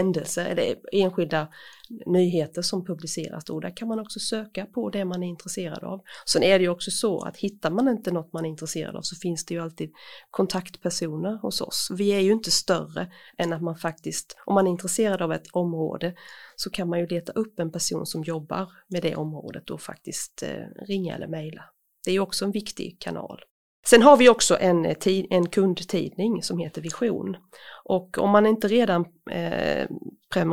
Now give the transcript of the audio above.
händelser eller enskilda nyheter som publiceras och Där kan man också söka på det man är intresserad av. Sen är det ju också så att hittar man inte något man är intresserad av så finns det ju alltid kontaktpersoner hos oss. Vi är ju inte större än att man faktiskt, om man är intresserad av ett område så kan man ju leta upp en person som jobbar med det området och faktiskt eh, ringa eller mejla. Det är ju också en viktig kanal. Sen har vi också en, eh, en kundtidning som heter Vision och om man inte redan eh,